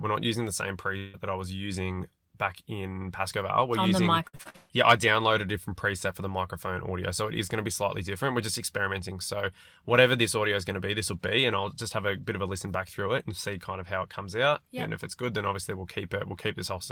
We're not using the same preset that I was using back in Pasco Vale. We're on using the microphone. Yeah, I downloaded a different preset for the microphone audio, so it is going to be slightly different. We're just experimenting. So whatever this audio is going to be, this will be, and I'll just have a bit of a listen back through it and see kind of how it comes out. Yep. And if it's good, then obviously we'll keep it. We'll keep this whole set